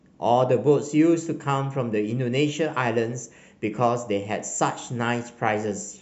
all the boats used to come from the Indonesian islands because they had such nice prizes